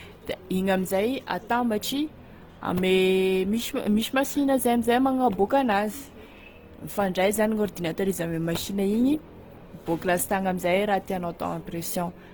da igny amin'izay, atambatry ame misy misy machine zay amin'izay, magnaboaky an'azy, mifandray zany gn'ordinateur izy ame machine igny, miboaky lastagny amin'izay e raha tianao atao impression,